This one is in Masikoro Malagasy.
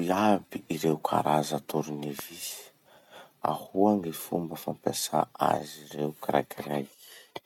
iaby ireo karaza tournevis? Ahoa gny fomba fampiasà azy rey kiraikiraiky?